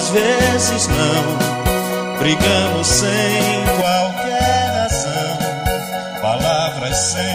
às vezes não, brigamos sem qualquer razão, palavras sem